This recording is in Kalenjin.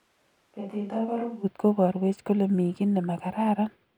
Betet ab arubut kobarweech kole mii ki nemakararan